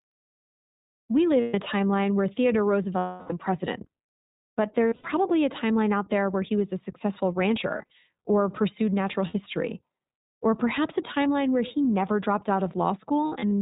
We live a timeline where Theodore Roosevelt president, but there's probably a timeline out there where he was a successful rancher or pursued natural history, or perhaps a timeline where he never dropped out of law school and